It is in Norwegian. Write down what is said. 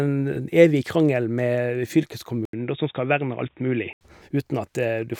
en en evig krangel med Fylkeskommunen, da, som skal verne alt mulig uten at du